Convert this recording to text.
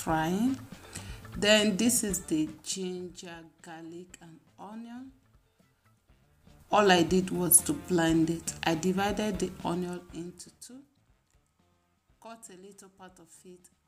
frying then this is the ginger garlic and onion all I did was to blend it I divided the onion into two cut a little part of it